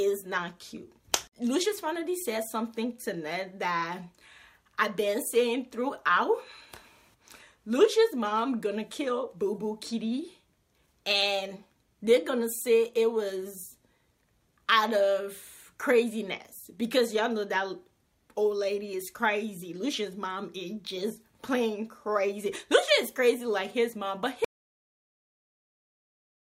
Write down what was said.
is not cute. Lucius Fernandes said something to Ned that I've been saying throughout. Lucious' mom gonna kill Boo Boo Kitty and they're gonna say it was out of craziness because y'all know that old lady is crazy. Lucian's mom is just plain crazy. Lucia is crazy like his mom, but his